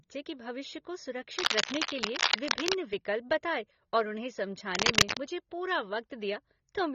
बच्चे के भविष्य को सुरक्षित रखने के लिए विभिन्न विकल्प बताए और उन्हें समझाने में मुझे पूरा वक्त दिया तो